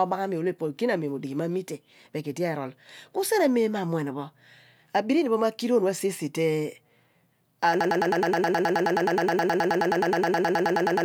obaghami odo eqina mem odighi ma mite ku sien awe mia amuen pho olo kiro